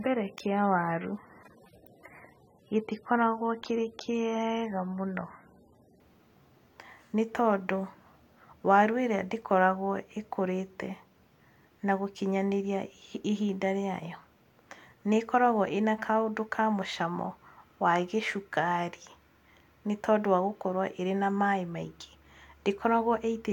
mbere kĩa waru gĩtikoragwo gĩ kĩega mũno nĩ tondũ waru ĩrĩa ndĩkoragwo ĩkũrĩte na gũkinyanĩria ihinda rĩayo. Nĩ ĩkoragwo ĩna kaũndũ ka mũcamo wa gĩcukari nĩ tondũ wa gũkorwo ĩrĩ na maĩ maingĩ. Ndĩkoragwo ĩitĩte